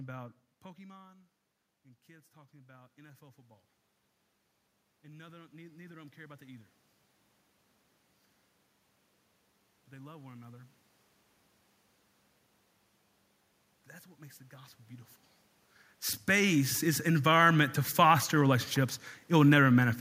about Pokemon and kids talking about NFL football. And neither, neither of them care about the either but they love one another. That's what makes the gospel beautiful. Space is environment to foster relationships. It will never manufacture